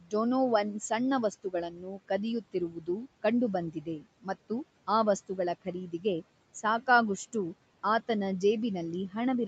Donovan ಸಣ್ಣ ವಸ್ತುಗಳನ್ನು ಕದಿಯುತ್ತಿರುವುದು ಕಂಡುಬಂದಿದೆ ಮತ್ತು ಆ ವಸ್ತುಗಳ‌ ಖರೀದಿಗೆ ಸಾಕಾಗುಷ್ಟು ಆತನ ಜೇಬಿನಲ್ಲಿ ಹಣವಿರಲಿಲ್ಲ.